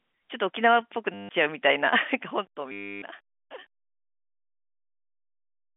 ちょっと沖縄っぽくなちゃうみたいな。なんか本島みな。ええ、ええ、